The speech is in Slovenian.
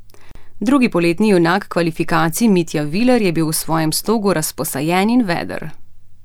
Drugi poletni junak kvalifikacij Mitja Viler je bil v svojem slogu razposajen in veder.